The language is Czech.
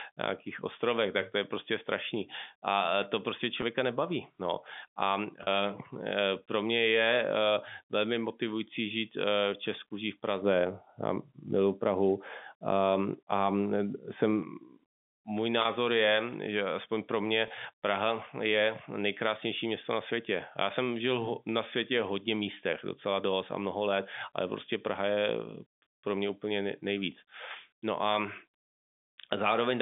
na nějakých ostrovech, tak to je prostě strašný. A eh, to prostě člověka nebaví. No. A eh, pro mě je velmi motivující žít v Česku, žít v Praze. Já miluji Prahu. A jsem můj názor je, že aspoň pro mě Praha je nejkrásnější město na světě. Já jsem žil na světě hodně místech, docela dost a mnoho let, ale prostě Praha je pro mě úplně nejvíc. No a Zároveň